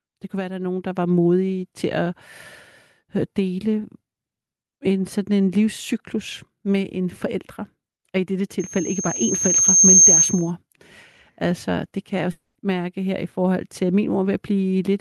Det kunne være, at der er nogen, der var modige til at øh, dele en sådan en livscyklus med en forældre. Og i dette tilfælde ikke bare en forældre, men deres mor. Altså, det kan jeg jo mærke her i forhold til, at min mor vil blive lidt